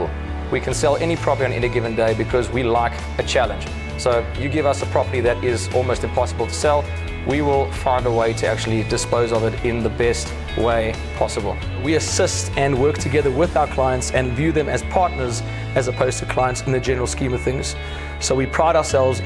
We can sell any property on any given day because we like a challenge. So you give us a property that is almost impossible to sell, we will find a way to actually dispose of it in the best way possible. We assist and work together with our clients and view them as partners as opposed to clients in the general scheme of things. So we pride ourselves